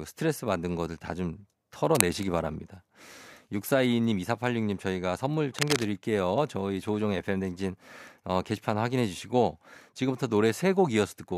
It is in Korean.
스트레스 받는 것들 다 좀 털어내시기 바랍니다. 6422님, 2486님 저희가 선물 챙겨드릴게요. 저희 조우종 FM댕진 어, 게시판 확인해 주시고 지금부터 노래 세 곡 이어서 듣고